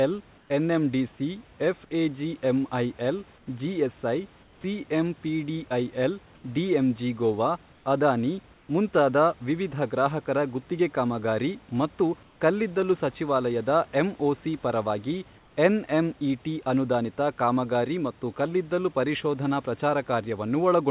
NMDC, FAGMIL, GSI, CMPDIL, DMG Goa, Adani ಮುಂತಾದ ವಿವಿಧ ಗ್ರಾಹಕರ ಗುತ್ತಿಗೆ ಕಾಮಗಾರಿ ಮತ್ತು ಕಲ್ಲಿದ್ದಲು ಸಚಿವಾಲಯದ ಎಂಒಸಿ ಪರವಾಗಿ ಎನ್ಎಂಇಟಿ ಅನುದಾನಿತ ಕಾಮಗಾರಿ ಮತ್ತು ಕಲ್ಲಿದ್ದಲು ಪರಿಶೋಧನಾ ಪ್ರಚಾರ ಕಾರ್ಯವನ್ನು